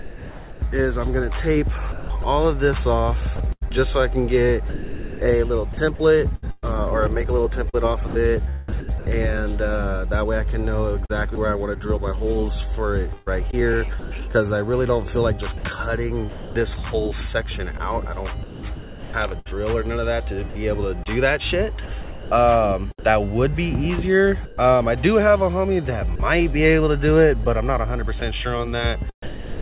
is I'm gonna tape all of this off just so I can get a little template uh, or make a little template off of it and uh, that way I can know exactly where I want to drill my holes for it right here because I really don't feel like just cutting this whole section out I don't have a drill or none of that to be able to do that shit um, that would be easier um, I do have a homie that might be able to do it but I'm not 100% sure on that